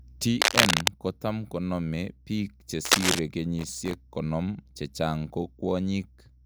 TN kotam konome biik chesire kenyisiek konom chechang' ko kwonyik